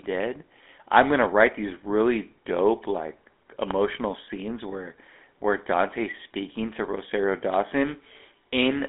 dead. I'm gonna write these really dope like emotional scenes where where Dante's speaking to Rosario Dawson in